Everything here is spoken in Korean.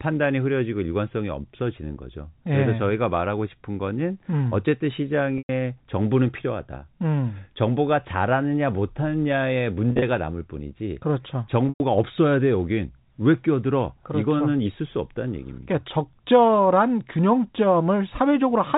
판단이 흐려지고 일관성이 없어지는 거죠. 그래서 예. 저희가 말하고 싶은 거는 음. 어쨌든 시장에 정부는 필요하다. 음. 정부가 잘하느냐 못하느냐의 문제가 남을 뿐이지. 그렇죠. 정부가 없어야 돼 여긴. 왜 끼어들어? 그렇죠. 이거는 있을 수 없다는 얘기입니다. 그러니까 적절한 균형점을 사회적으로